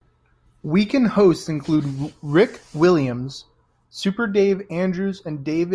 Weekend hosts include Rick Williams, "Super Dave" Andrews and David